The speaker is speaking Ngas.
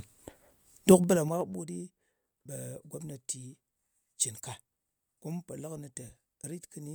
Dok ɓɨ ɗa mwa kɨɓut ɗi, ɓe gomnati cɨn ka. Kum pò lɨ kɨnɨ ttè, rit kɨni,